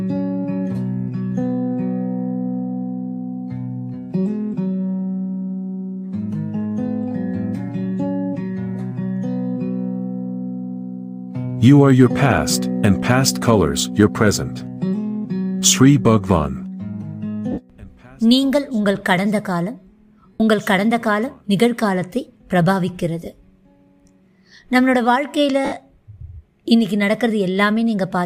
You are your past, and past colors your present. Sri Bhagavan நீங்கள் உங்கள் கடந்த காலம் உங்கள் கடந்த கால நிகழ்காலத்தை பிரபாவிக்கிறது நம்மளோட வாழ்க்கையில் இன்றைக்கி நடக்கிறது எல்லாமே நீங்கள்